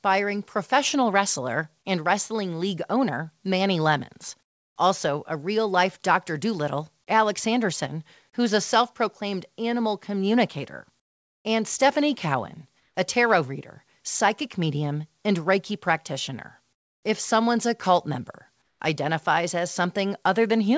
aspiring professional wrestler and wrestling league owner Manny Lemons. Also, a real life Dr. Dolittle, Alex Anderson, who's a self proclaimed animal communicator, and Stephanie Cowan, a tarot reader, psychic medium, and Reiki practitioner. If someone's a cult member, identifies as something other than